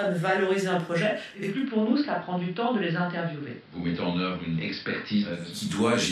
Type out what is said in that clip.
valorisées dans le projet, et plus pour nous cela prend du temps de les interviewer. Vous mettez en œuvre une expertise euh, qui doit,